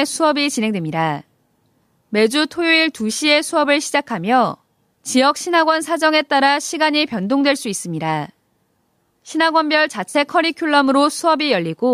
수업이 진행됩니다. 매주 토요일 2시에 수업을 시작하며 지역 신학원 사정에 따라 시간이 변동될 수 있습니다. 신학원별 자체 커리큘럼으로 수업이 열리고